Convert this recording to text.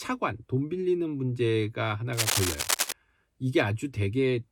차관 돈 빌리는 문제가 하나가 걸려요. 이게 아주 되게